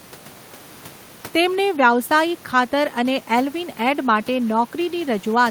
તેમને વ્યવસાયિક ખાતર અને એલ્વિન એડ માટે નોકરીની રજૂઆત